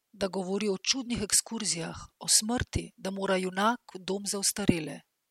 da govori o čudnih ekskurzijah, o smrti, da mora junak v dom za ostarele.